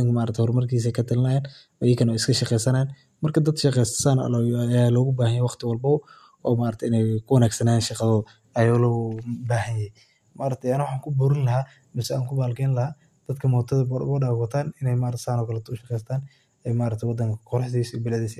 wadanka hormarkiisa ayay katalinayan ayakana way iska shaqeesanayan marka dad shaqeesto San aya lugu bahan yahay waqti walbo oo ma aragtay in ay kuwanagsanadan shaqadooda aya loga bahan yahay.ma aragte aniga waxan kuborini laha mise anku bahalkiyeyn lahaa dadka motada bodaboda wataan inay ma aragte sidan oo kalete ushaqeystan ma aragte quruxdiisa iyo bilicdiisa